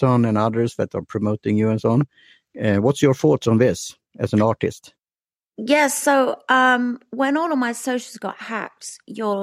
and others that are promoting you and so on. Uh, what's your thoughts on this as an artist? Yes, yeah, so um, when all of my socials got hacked, you're